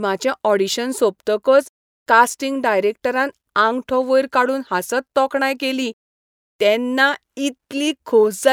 फिल्माचे audition सोंपतकच casting डायरेक्टरान आंगठो वयर काडून हांसत तोखणाय केली तेन्ना इतली खोस